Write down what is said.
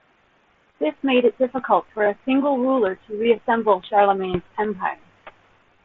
This made it difficult for a single ruler to reassemble Charlemagne's empire.